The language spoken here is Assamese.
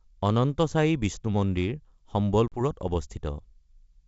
অনন্তসায়ী বিষ্ণু মন্দিৰ সম্বলপুৰত অৱস্থিত।